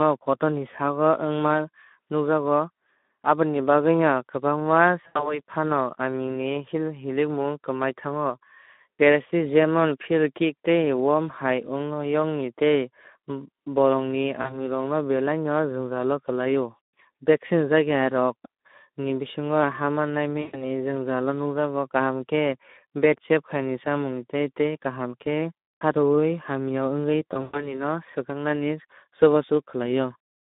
kotor rok ni saago ongma nwjakgo. Aboni bagwino kwbang fano aaming ni hilikmung kwmawi thango. Parasites jemon fleas ticks tei worms hai yong nokni tei bolongni aaming rok no bellai no jwngjaalo khwklaio. Vaccine rwjaakya aaming rok ni bisingo haamaa naai maayaa ni jwngjaal nwkjaago. Kaham khe Vet check-up tei chamung chamani tei twi kaham khe khaaruikhe o hamya wngwi tongmani no swkaknani chubachu khlaio.